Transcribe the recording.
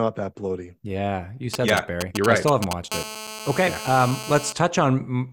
not that bloaty. Yeah, you said yeah, that, Barry. You're right. I still haven't watched it. Okay, um, let's touch on